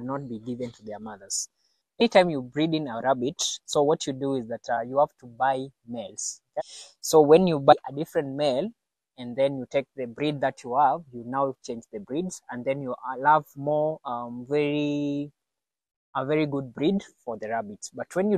not be given to their mothers. Anytime you breed in a rabbit, so what you do is that uh, you have to buy males. Okay, so when you buy a different male, and then you take the breed that you have, you now change the breeds, and then you have more um, very a very good breed for the rabbits. But when you